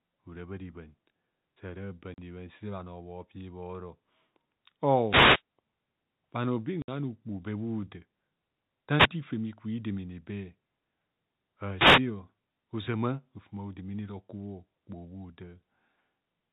ora bha rebhan sara ban rebhansere bhano bhopi bhoro oh bhano bem unham okpoho be bho hoda tanta ifem iki demenebe haze ozama rofem odemene roku bha okpoho oda